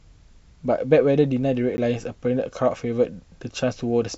but bad weather denied the Red Lions a perennial crowd favourite the chance to wow the